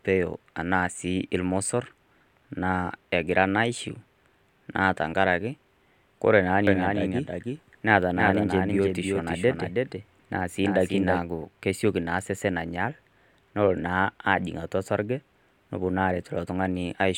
kupeyo anaa sii irmosorr naa egira naa aishiu naa tankarake kore naa nenia daiki neeta naa ninche biotisho nadede naa sii ndaki naku kesioki naa sesen anyaal nolo naa ajing atua sarge nopuo naa aret ilo tung'ani aisho